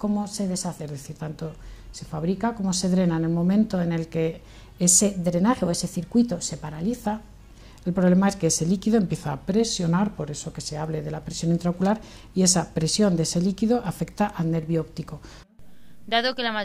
como se deshace, es decir, tanto se fabrica como se drena en el momento en el que ese drenaje o ese circuito se paraliza, el problema es que ese líquido empieza a presionar, por eso que se hable de la presión intraocular, y esa presión de ese líquido afecta al nervio óptico. Dado que la